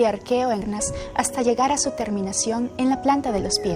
arqueo en piernas hasta llegar a su terminación en la planta de los